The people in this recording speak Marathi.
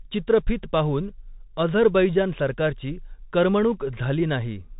चित्रफित पाहून अझरबैजान सरकारची करमणूक झाली नाही.